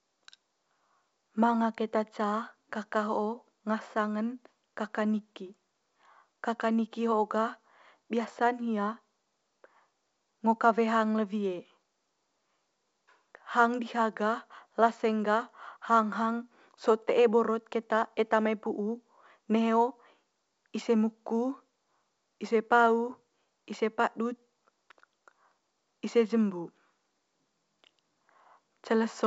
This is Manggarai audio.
manga keta ca kaka ho'o ngasang'n kaka niki. Kaka niki ho'o gah biasa'n hia ngo kawe hang le wie. Hang diha gah laseng gah hang hang sot te'e borot keta eta mai pu'u nio, ise muku, ise pau, ise padut, ise jembu. Ce leso'n